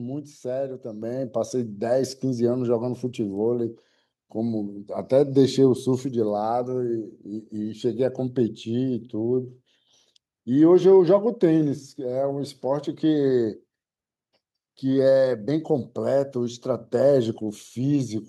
muito sério também. Passei 10, 15 anos jogando futevôlei, como até deixei o surf de lado e, e- e cheguei a competir e tudo. E hoje eu jogo tênis, que é um esporte que que é bem completo, estratégico, físico,